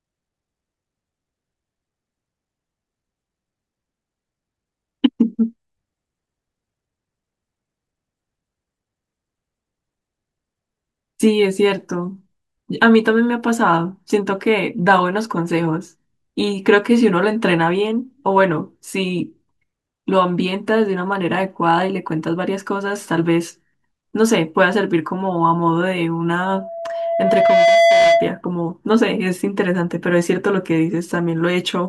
Sí, es cierto. A mí también me ha pasado. Siento que da buenos consejos y creo que si uno lo entrena bien, o bueno, si lo ambientas de una manera adecuada y le cuentas varias cosas, tal vez, no sé, pueda servir como a modo de una, entre comillas, terapia. Como, no sé, es interesante, pero es cierto lo que dices, también lo he hecho